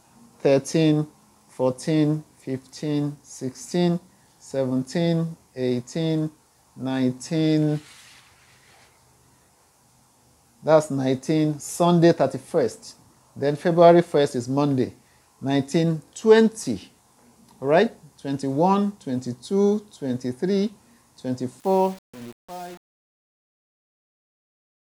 thirteen, fourteen, fifteen, sixteen, seventeen, eighteen, nineteen. That's 19, Sunday 31st. Then February 1st is Monday. 1920. All right? 21, 22, 23, 24, 25, 26, 27,